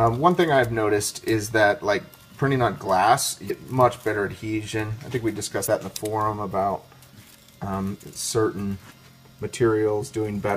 Um, one thing I've noticed is that like printing on glass, you get much better adhesion. I think we discussed that in the forum about um, certain materials doing better.